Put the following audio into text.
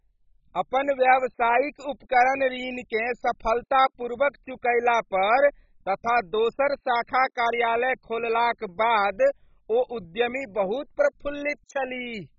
अपन व्यावसायिक उपकरण ऋणकेँ सफलतापूर्वक चुकयला पर तथा दोसर शाखा कार्यालय खोललाक बाद ओ उद्यमी बहुत प्रफुल्लित छलीह।